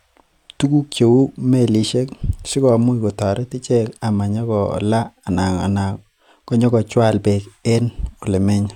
tuguk melisiek sikomuch kotaret ichek amanyokola anan konyokochual bek en olemenye